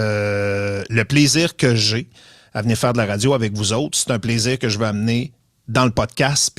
euh, le plaisir que j'ai à venir faire de la radio avec vous autres, c'est un plaisir que je veux amener dans le podcast,